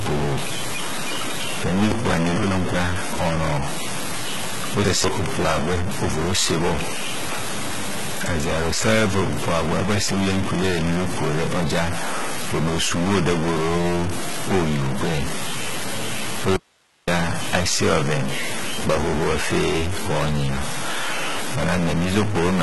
okpoho agwo ava se bha aze aro sava okpoho agwo ava se nyon kwe bha remiza okpoho re oja onor sub bhoda gworo hub gwe ora kwoja ase bhoven bhahoho fe bhonyi ona re miza